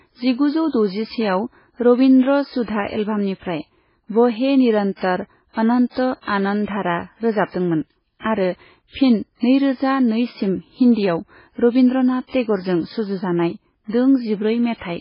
जिगुजौ द'जिसेआव रवीन्द्र सुधा एल्बामनिफ्राय 'ब'हे निरन्तर' अनन्त आनन्धारा' रोजाबदोंमोन आरो फिन नैरोजा नैसिम हिन्दीआव रवीन्द्रनाथ टेगरजों सुजुजानाय दों जिब्रै मेथाय